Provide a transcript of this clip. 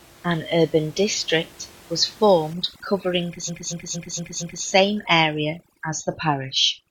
An urban district was formed covering the same area as the parish.